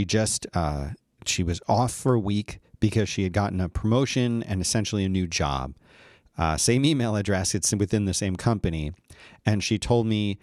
just uh, she was off for a week because she had gotten a promotion and essentially a new job. Uh, same email address. It's within the same company, and she told me